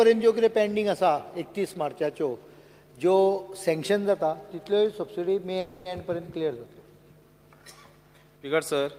पर्यंत ज्यो कितें पेंडींग आसा एकतीस मार्चाच्यो ज्यो सँक्शन जाता तितल्योय सबसिडी मे एंड पर्यंत क्लियर जातल्यो पिगड सर